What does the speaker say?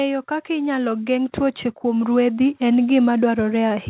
Ng'eyo kaka inyalo geng' tuoche kuom ruedhi en gima dwarore ahinya.